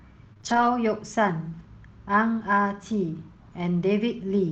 Chao Yoke San Ang Ah Tee and David Lee